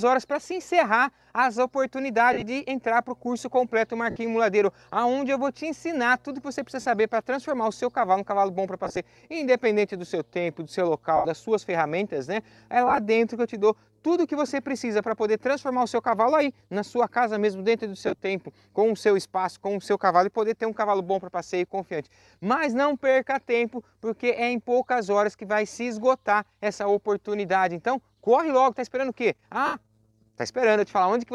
horas para se encerrar as oportunidades de entrar para o curso completo Marquinho Muladeiro, aonde eu vou te ensinar tudo que você precisa saber para transformar o seu cavalo num cavalo bom para passeio, independente do seu tempo, do seu local, das suas ferramentas, né? É lá dentro que eu te dou tudo o que você precisa para poder transformar o seu cavalo aí, na sua casa mesmo, dentro do seu tempo, com o seu espaço, com o seu cavalo e poder ter um cavalo bom para passeio confiante. Mas não perca tempo, porque é em poucas horas que vai se esgotar essa oportunidade. Então, corre logo, tá esperando o quê? Ah, Tá esperando eu te falar onde que